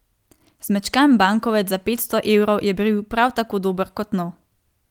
Zmečkan bankovec za petsto evrov je bil prav tako dober kot nov.